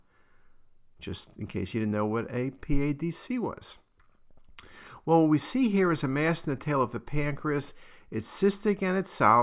just in case you didn't know what a PADC was. Well, what we see here is a mass in the tail of the pancreas. It's cystic and it's solid